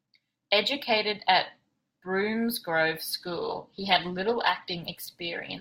Educated at Bromsgrove School, he had little acting experience